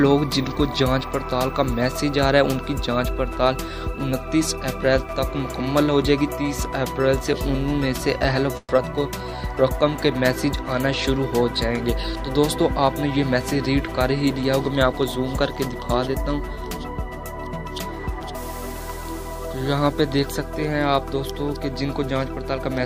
लोग जिनको जांच पड़ताल का मैसेज आ रहा है उनकी जांच पड़ताल उनतीस अप्रैल तक मुकम्मल हो जाएगी तीस अप्रैल से उनमें से अहल अफराद को रकम के मैसेज आना शुरू हो जाएंगे तो दोस्तों आपने ये मैसेज रीड कर ही लिया होगा मैं आपको जूम करके दिखा देता हूँ यहाँ पे देख सकते हैं आप दोस्तों कि जिनको जांच पड़ताल का